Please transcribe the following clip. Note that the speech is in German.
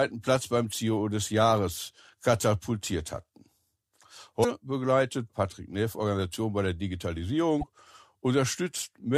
Platz beim CIO des Jahres katapultiert hatten. Heute begleitet Patrick Neff Organisation bei der Digitalisierung unterstützt